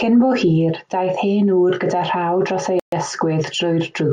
Cyn bo hir daeth hen ŵr gyda rhaw dros ei ysgwydd drwy'r